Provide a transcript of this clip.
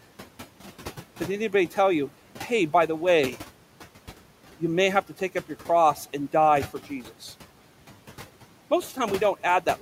did anybody tell you, hey, by the way, you may have to take up your cross and die for Jesus? Most of the time, we don't add that